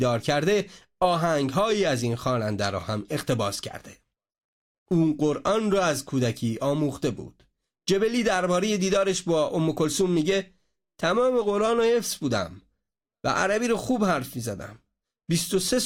دیدار کرده آهنگ هایی از این خواننده را هم اقتباس کرده اون قرآن را از کودکی آموخته بود جبلی درباره دیدارش با ام کلسوم میگه تمام قرآن رو حفظ بودم و عربی رو خوب حرف میزدم 23